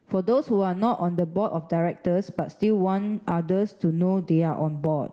for those who are not on the board of directors but still want others to know they are on board